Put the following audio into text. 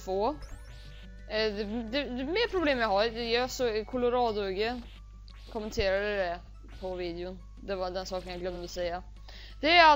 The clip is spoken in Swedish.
2 Eh, det, det, det mer problem jag har, jag såg Colorado-Ugge kommenterade det på videon. Det var den saken jag glömde säga. Det är